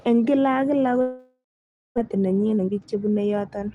"En kila ak kila, bahati nenyin en bik chebune yoton.''